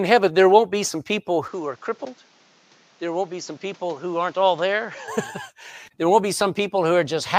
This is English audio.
heaven there won't be some people who are crippled. There won't be some people who aren't all there. there won't be some people who are just